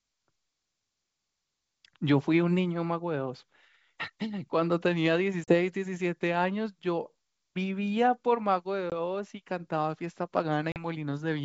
Yo fui un niño Mago de Oz. Cuando tenía dieciséis, diecisiete años, yo vivía por Mago de Oz y cantaba Fiesta Pagana Molinos de